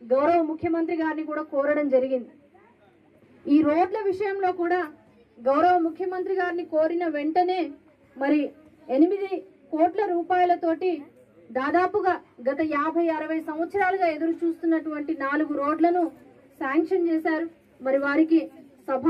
గౌరవ ముఖ్యమంత్రి గారిని కూడా కోరడం జరిగింది ఈ రోడ్ల విషయంలో కూడా గౌరవ ముఖ్యమంత్రి గారిని కోరిన వెంటనే మరి ఎనిమిది కోట్ల రూపాయలతోటి దాదాపుగా గత యాభై అరవై సంవత్సరాలుగా ఎదురు చూస్తున్నటువంటి నాలుగు రోడ్లను శాంక్షన్ చేశారు మరి వారికి